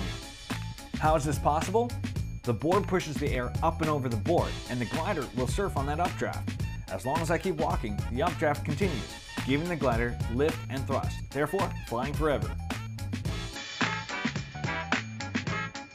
them. How is this possible? The board pushes the air up and over the board, and the glider will surf on that updraft. As long as I keep walking, the updraft continues, giving the glider lift and thrust, therefore flying forever.